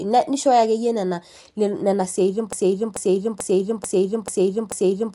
nishooyo akeyie nena siaitin